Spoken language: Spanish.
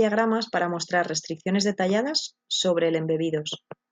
diagramas para mostrar restricciones detalladas sobre el embebidos.